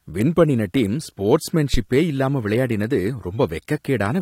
win பண்ணின team ஸ்போர்ட்ஸ்மேன்ஷிப்பே இல்லாம விளையாடினது ரொம்ப வெக்கக்கேடான